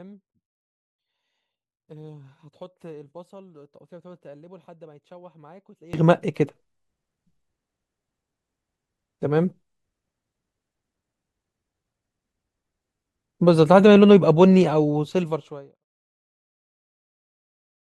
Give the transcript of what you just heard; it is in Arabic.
آه، هتحط البصل تقطيع وتقعد تقلبه لحد ما يتشوح معاك وتلاقيه غمق كده تمام بالظبط لحد ما لونه يبقى بني أو سيلفر شوية أو ذهبي فاهم